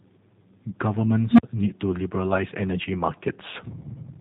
governments need to liberalise energy markets